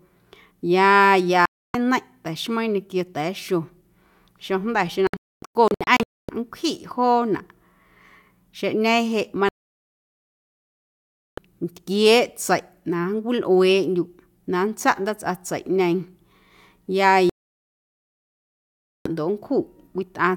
ya ya nntseineiⁿꞌ ta̱xmeiiⁿ ñequio ta̱a̱xo xojnda̱ xeⁿ na jnda̱ tcoñꞌeⁿnaꞌ nncwjeiꞌ joonaꞌ xeⁿꞌñeeⁿ jeꞌ mana ntquieeꞌ tseiꞌ na nncwilꞌueeꞌndyuꞌ na nntsaꞌ ndaatsꞌatseiꞌñeeⁿ ya ndoꞌ nncjuꞌ cwii tꞌaaⁿ